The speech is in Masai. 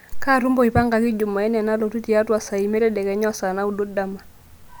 kaa tumo ipangaki jumaine nalotu tiatua saa imiet tedekenya o saa naudo dama